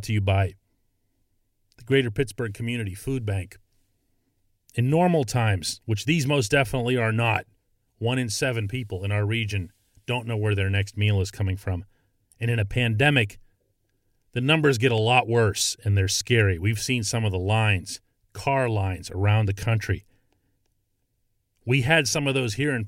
to you by the Greater Pittsburgh Community Food Bank. In normal times, which these most definitely are not, one in seven people in our region don't know where their next meal is coming from. And in a pandemic, the numbers get a lot worse and they're scary. We've seen some of the lines, car lines around the country we had some of those here in